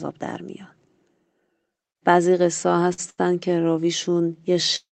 آب در میان بعضی قصه هستن که راویشون یه